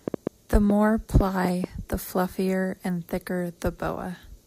The more ply, the fluffier and thicker the boa.